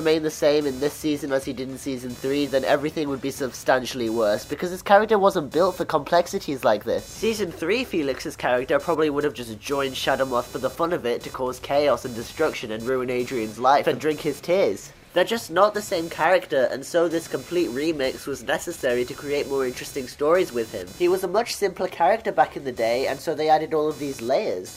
remain the same in this season as he did in season 3, then everything would be substantially worse, because his character wasn't built for complexities like this. Season 3 Felix's character probably would have just joined Shadowmoth for the fun of it to cause chaos and destruction and ruin Adrien's life and drink his tears. They're just not the same character, and so this complete remix was necessary to create more interesting stories with him. He was a much simpler character back in the day, and so they added all of these layers.